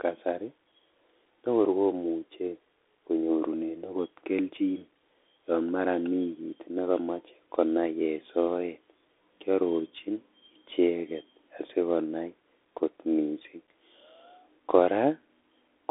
kasari nekor komuche konyorunen okot keljin yon maran mi kit nekomoche konai ee soet kiororjin icheket asikonai kot missing', koraa